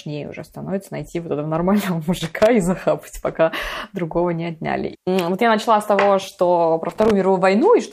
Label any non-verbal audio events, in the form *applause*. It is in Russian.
важнее уже становится найти вот этого нормального *laughs* мужика и захапать, пока другого не отняли. Вот я начала с того, что про Вторую мировую войну и что